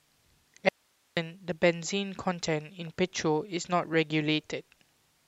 at present the benzene content in petrol is not regulated